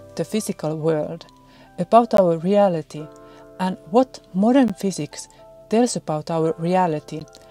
the physical world, about our reality, and what modern physics tells about our reality